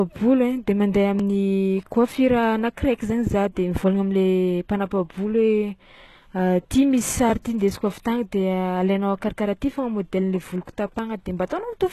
hanapa-bolo ai de mandeha amin'ny coiffure anankiraiky de mivôlagna am'le mpanapa-bolo hoe: ty misy sary ty ndesiko avy tagny de alainao karakaraha ty fao modelin'le voloko tapahana de mba ataonao